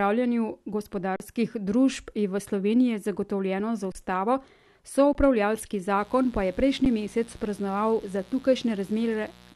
upravljanju gospodarskih družb je v Sloveniji zagotovljeno z ustavo, soupravljalski zakon pa je prejšnji mesec praznoval za tukajšnje razmere